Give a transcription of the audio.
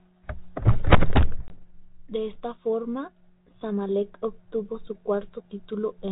De esta forma, Zamalek obtuvo su cuarto título